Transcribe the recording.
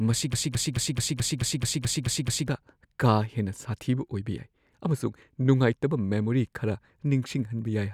ꯃꯁꯤꯒꯤ ꯀꯥ ꯍꯦꯟꯅ ꯁꯥꯊꯤꯕ ꯑꯣꯏꯕ ꯌꯥꯏ ꯑꯃꯁꯨꯡ ꯅꯨꯡꯉꯥꯏꯇꯕ ꯃꯦꯃꯣꯔꯤ ꯈꯔ ꯅꯤꯡꯁꯤꯡꯍꯟꯕ ꯌꯥꯏ